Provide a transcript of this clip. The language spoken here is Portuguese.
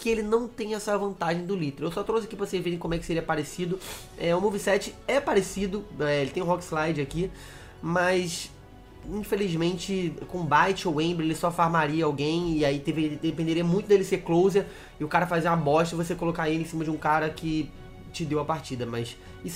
ele não tem essa vantagem do litro. Eu só trouxe aqui para vocês verem como é que seria parecido. É, o moveset é parecido, é, ele tem o Rock Slide aqui, mas infelizmente, com Bite ou Ember, ele só farmaria alguém e aí teve, dependeria muito dele ser closer e o cara fazer uma bosta e você colocar ele em cima de um cara que te deu a partida, mas e